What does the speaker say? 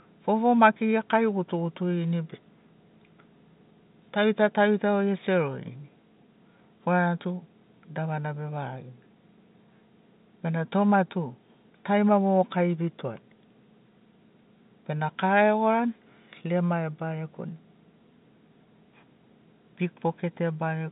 fofo maki ekari gutuguturini be tavita tavita vau eserorini korana tu davana bevarage bene bena toma tu tarima vovoka evitoani bena kara egorani lema ebaregoni pikpoket ebaregoni